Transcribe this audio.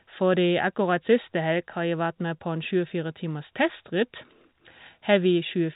Fordi akkurat siste helg har jeg vært med på en tjuefiretimers testritt, Heavy 24.